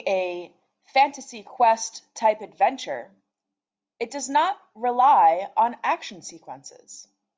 a "fantasy quest type adventure", it does not rely on action sequences.